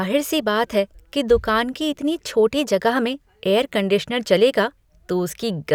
सी बात है कि दुकान की इतनी छोटी जगह में एयर कंडीशनर चलेगा तो उसकी